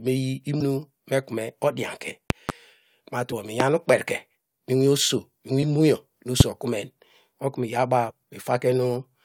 vey imo nu me okme odianke matubo minyam ukpenke inwi oso nu imoy oso okunen otnu iyabaw faken